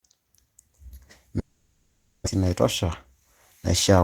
naitosha naishaa